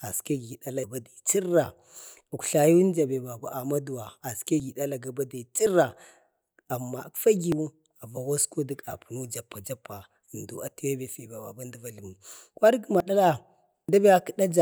askegi ko amanli bata gəma kaja askegi dala bade chirra. uktlayinja be a maduwa askegi dala də bade chirra, amma gafkegiwu a waska də apunau jappa jappa. əmdabe kədaja